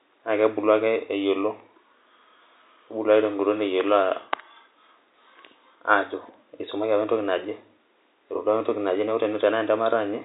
naa kebulu ake eyiolo. kebulu te ng'uton eyiolo ajo isumaki apa entoki naje. neeku tenaa entemata ninye